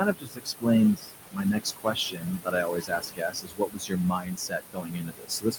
of just explained my next question that I always ask guests is what was your mindset going into this? So this was